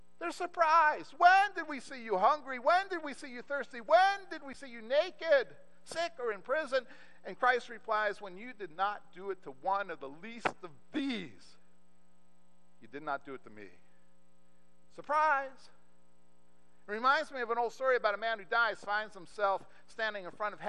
They're surprised. When did we see you hungry? When did we see you thirsty? When did we see you naked, sick, or in prison? And Christ replies, When you did not do it to one of the least of these, you did not do it to me. Surprise! It reminds me of an old story about a man who dies, finds himself standing in front of